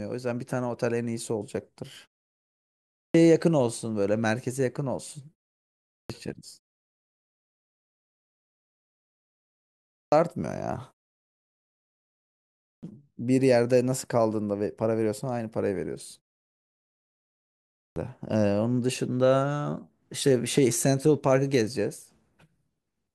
O yüzden bir tane otel en iyisi olacaktır. şeye yakın olsun böyle merkeze yakın olsun. seçeriz. artmıyor ya. bir yerde nasıl kaldığında ve para veriyorsan aynı parayı veriyorsun. Ee, onun dışında işte bir şey Central Park'ı gezeceğiz.